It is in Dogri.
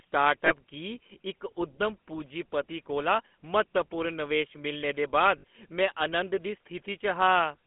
स्टार्टअप गी इक उद्यम पूजीपति कोला म्हत्तवपूर्ण नवेश मिलने दे बाद में आनंद दी स्थिति च हा।